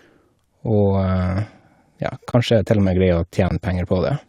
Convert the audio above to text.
Og, ja, kanskje til og med greie å tjene penger på det.